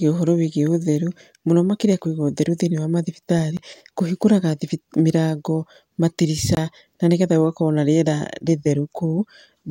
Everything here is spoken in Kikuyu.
ũhoro wĩgiĩ ũtheru, mũno makĩria kuiga ũtheru thiinĩ wa mathibitarĩ, kũhingũraga mĩrango, matirica, na nĩgetha gũgakorwo na rĩera rĩtheru kũu.